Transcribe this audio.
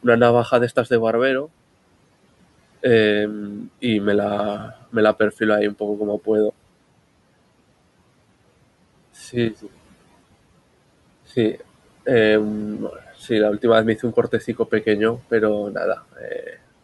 una navaja de estas de barbero. Eh, y me la, me la perfilo ahí un poco como puedo. Sí, sí. Sí. Eh, sí, la última vez me hice un cortecico pequeño, pero nada. eh,